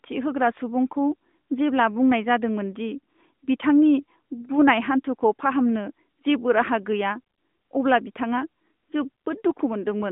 होग्रा सुबुंखौ जेब्ला बुंनाय जादोंमोन दि बिथांनि बुनाय हान्थुखौ फाहामनो जेबो राहा गैया, अब्ला बिथाङा जोबोद दुखु मोन्दोंमोन।